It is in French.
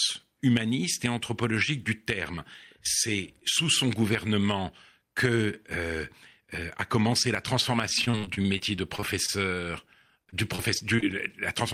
humaniste et anthropologique du terme. C'est sous son gouvernement que euh, euh, a commencé la transformation du métier de professeur, la